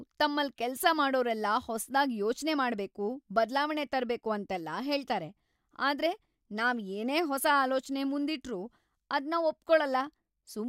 ತಮ್ಮಲ್ಲ್‌ ಕೆಲ್ಸ ಮಾಡೋರೆಲ್ಲ ಹೊಸ್ದಾಗ್‌ ಯೋಚ್ನೆ ಮಾಡ್ಬೇಕು, ಬದ್ಲಾವಣೆ ತರ್ಬೇಕು ಅಂತೆಲ್ಲ ಹೇಳ್ತಾರೆ, ಆದ್ರೆ ನಾವ್‌ ಏನೇ ಹೊಸ ಆಲೋಚ್ನೆ ಮುಂದಿಟ್ರೂ ಅದ್ನ ಒಪ್ಕೊಳಲ್ಲ,